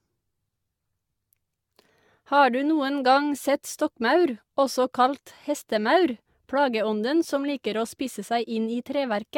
Har du noen gang sett stokkmaur, også kalt hestemaur, plageånden som liker å spise seg inn i treverket?